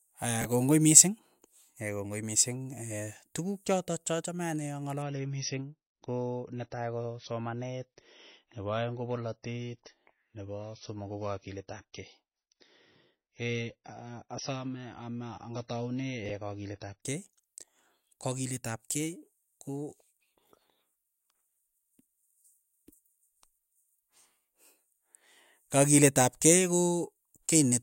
Aya kongoi mising, kongoi mising tukuk chotok achame ang'alale mising, ko netai ko somanet nepo aeng' ko polatet, nepo somok ko kakilet ap kei, aa asame ama ang'ataune kakilet ap kei, kakilet ap kei ko kakilet ap kei ko kei ne